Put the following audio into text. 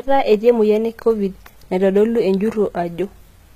Ata etii Emoyian e Covid, naitodolu enjurro ajo